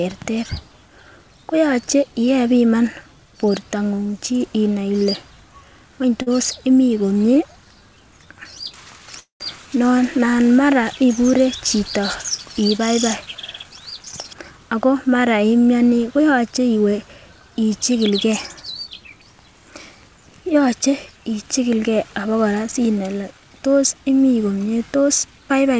koyoche ipiman chi borto ng'ung' inai ile wony tos imi komie ,nana ibure chito ibaibai ako mara imyoni ,yoche iwe ichikilgei.